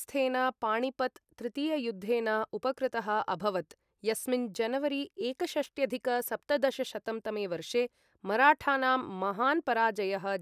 दूरस्थेन पाणिपत् तृतीययुद्धेन उपकृतः अभवत्, यस्मिन् जनवरी एकषष्ट्यधिक सप्तदशशतं तमे वर्षे मराठानां महान् पराजयः